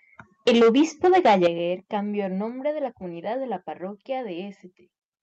El obispo Gallagher cambió el nombre de la comunidad de la parroquia de St.